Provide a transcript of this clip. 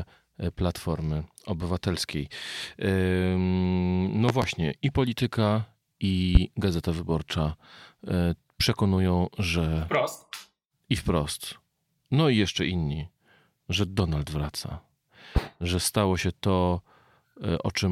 E, Platformy Obywatelskiej. No właśnie, i polityka, i Gazeta Wyborcza e, przekonują, że. Wprost. I wprost. No i jeszcze inni, że Donald wraca. Że stało się to, e, o czym